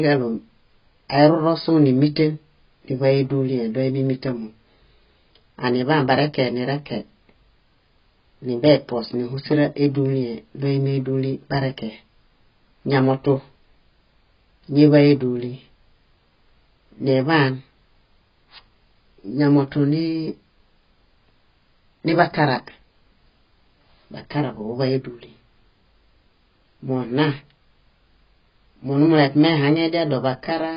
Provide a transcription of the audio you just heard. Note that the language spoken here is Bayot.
airurosu nímiten niḃay édulĩe dóinimitamo. Aniḃaan bareke nireke, nimbeipuõs níhusera édulĩe doimi édulĩ bareke. Ñamotu ñiḃay édulĩ. Niḃaan ñamotu nii- niḃakara, bakara boḃuḃay édulĩ. Monna, monumulemehaŋ ediado bakara,